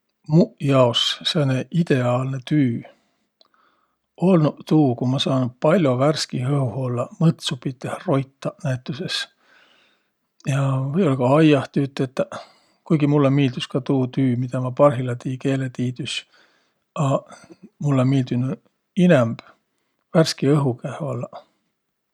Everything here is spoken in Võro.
Muq jaos sääne ideaalnõ tüü olnuq tuu, ku ma saanuq pall'o värskih õhuh ollaq, mõtsu piteh roitaq näütüses ja või-ollaq ka aiah tüüd tetäq. Kuigi mullõ miildüs ka tuu tüü, midä ma parhilla tii – keeletiidüs, aq mullõ miildünüq inämb värski õhu käeh ollaq.